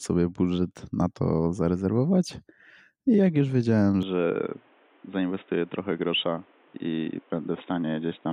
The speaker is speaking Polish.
sobie budżet na to zarezerwować. I jak już wiedziałem, że zainwestuję trochę grosza i będę w stanie gdzieś tam